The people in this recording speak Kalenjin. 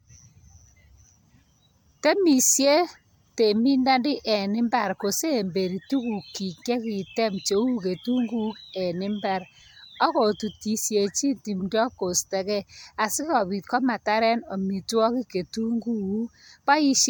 Temishet temindoni en imbar kosemberi tukuk chik chekitem cheu ketunguk en imbar ako tutishejin timdo kostogee a sikopit komataren omitwokik ketumguuk boishen